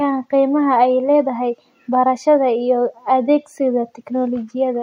qiimaha ay leedahay barashada iyo adeegsiga tignoolajiyada.